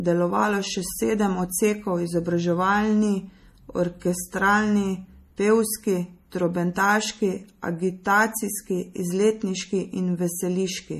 delovalo še sedem odsekov, izobraževalni, orkestralni, pevski, trobentaški, agitacijski, izletniški in veseliški.